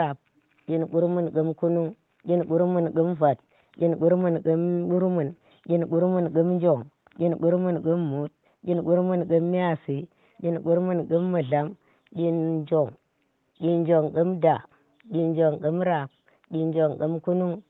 rap, kyinqurmun khum kunung, kyinqurmun khum vat, kyin kurmun khum qurmun, kyin qurmun khum njong kyin khum mut, kyin knunung khum myiyashi kyin qurmurn khum mudlam, kyin jong kyinnjong khum da kyinubug khum rapt kyinnjong khum kunung.